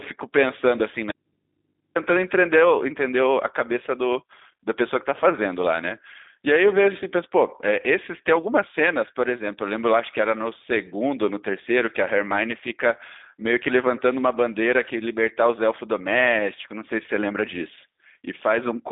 fico pensando, assim, né? tentando entender, o- entender o- a cabeça do, da pessoa que tá fazendo lá, né? E aí eu vejo assim, penso, pô, é, esses, tem algumas cenas, por exemplo, eu lembro lá, acho que era no segundo, no terceiro, que a Hermione fica meio que levantando uma bandeira que libertar os elfos domésticos, não sei se você lembra disso. E faz um